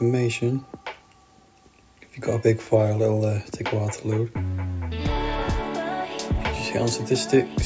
information. If you've got a big file it'll uh, take a while to load. Just hit on statistics,